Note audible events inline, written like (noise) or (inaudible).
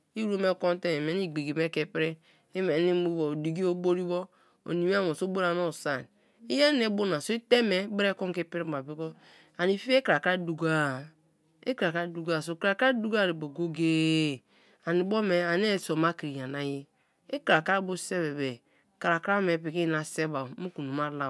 iro me konte imeni igbikime ke pri (unintelligible) o diki o borie bo oniama meniso obori ani-so, lyei na ibu so i teme bre kon kei pri ba (unintelligible) ani fiei i kra krai dukoar i krakrai dukoar so kra kra dokoaribo go-go-e ani bo me ani so-ama krin yana ye i kra kra bo siie ibe be kra kra piki ina siei ba mu knoma la